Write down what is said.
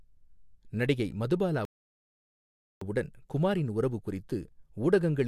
நடிகை மதுபாலாவுடன் குமாரின் உறவு குறித்து ஊடகங்களில்